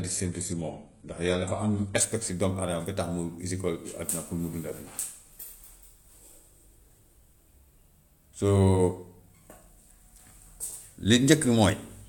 di séntu si moom, ndax yàlla dafa am lu mu espère si doomu adama ba tax mu indi ko si adduna pour mu dunda fii. So li njëkk mooy